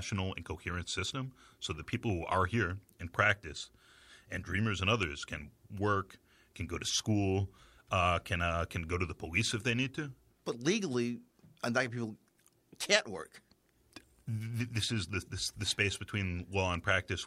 rational and coherent system so that people who are here in practice and dreamers and others can work, can go to school, uh, can uh, can go to the police if they need to? But legally, undocumented people can't work th- this is the, this, the space between law and practice